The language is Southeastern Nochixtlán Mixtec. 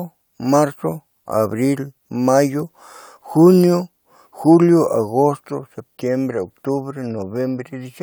marzo, abril, mayo, junio, julio, agosto, septiembre. Octubre, noviembre y diciembre.